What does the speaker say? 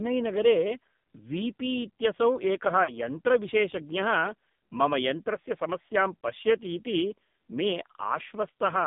चेन्नैनगरे V P इत्यसौ एकः यन्त्रविशेषज्ञः मम यन्त्रस्य समस्यां पश्यति इति मे आश्वस्तः।